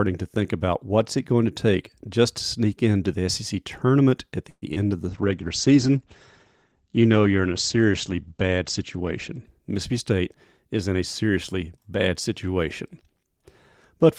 to think about what's it going to take just to sneak into the SEC tournament at the end of the regular season, you know you're in a seriously bad situation. Mississippi State is in a seriously bad situation. But